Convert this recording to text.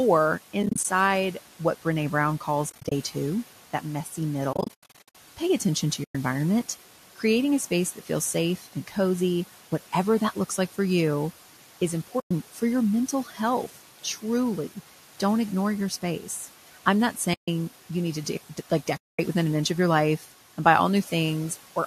or inside what Brene Brown calls day two, that messy middle, pay attention to environment. Creating a space that feels safe and cozy, whatever that looks like for you, is important for your mental health truly don't ignore your space. I'm not saying you need to de- like decorate within an inch of your life and buy all new things or